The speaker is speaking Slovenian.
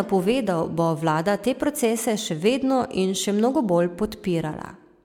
napovedal, bo vlada te procese še vedno in še mnogo bolj podpirala.